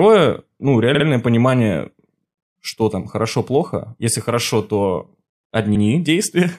Второе, ну, реальное понимание, что там хорошо, плохо. Если хорошо, то одни действия,